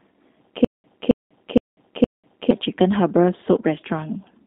Kaelyn black chicken Herbal Soup restaurant